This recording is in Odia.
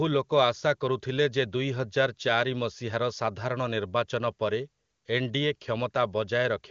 ଲୋକ ଆଶା କରୁଥିଲେ ଯେ ଦୁଇହଜାର ଚାରି ମସିହାର ସାଧାରଣ ନିର୍ବାଚନ ପରେ ଏନ୍‌ଡିଏ କ୍ଷମତା ବଜାୟ ରଖିବ